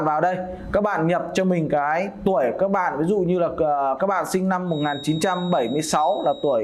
vào đây các bạn nhập cho mình cái tuổi các bạn ví dụ như là uh, các bạn sinh năm 1976 là tuổi